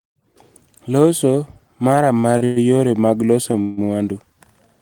Loso mara mar yore mag loso mwandu